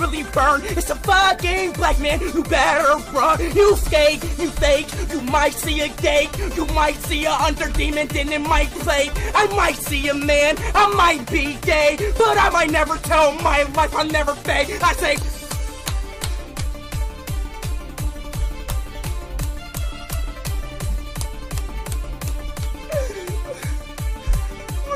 really burn. It's a fucking black man. You better run. You skate, you fake. You might see a gate. You might see a under demon. Then it might play. I might see a man. I might be gay. But I might never tell my life. I'll never fade. I say,